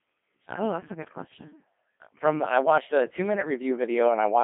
Oh, that's a good question. From the, I watched a two minute review video and I